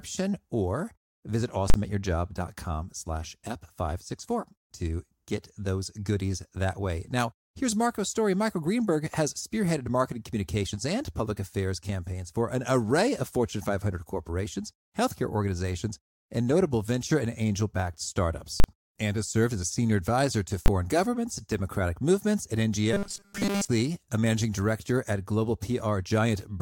or visit awesomeatyourjob.com slash ep564 to get those goodies that way. Now, Here's Marco's story. Michael Greenberg has spearheaded marketing communications and public affairs campaigns for an array of Fortune 500 corporations, healthcare organizations, and notable venture and angel backed startups, and has served as a senior advisor to foreign governments, democratic movements, and NGOs. Previously a managing director at global PR giant